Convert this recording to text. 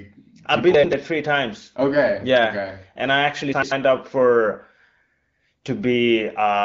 I've been there three times. Okay. Yeah. Okay. And I actually signed up for to be uh,